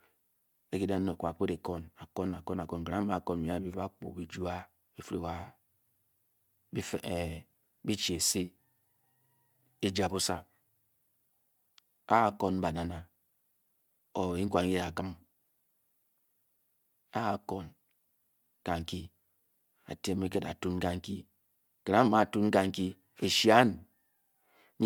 ekyi da nyde okwo'a. akpet e-kwon kerange a'maa-kwon byien a'bi byi ba kpu byi jua bifere wa-byi chi ési eja būsa. aakun banana or kenkwa kyi kaākim. aa'kan a-tiem kiket atun kan-ki kirange a'mu-a' tun ka'nki e-shang